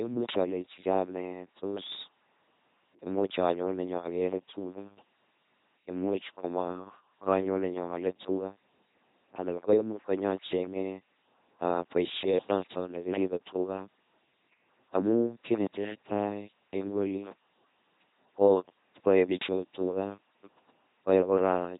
imuuch alechgei ane tos imuch anyone nyakere tuga imuuch kanyone nyoole tuga anan ko imuuch kanyacheng'e boishet noto nekiribei tuga amu kii netesei ing' oli ko boei bichu tuga boei kora